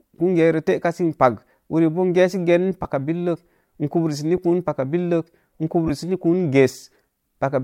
kungiyai re teka sən pak, uri boo n gyesi gen paka billas n kuprisini kun paka billək, n kuprisini kun ges, paka